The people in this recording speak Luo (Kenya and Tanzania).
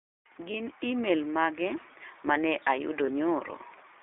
Gin imel mage mane ayudo nyoro?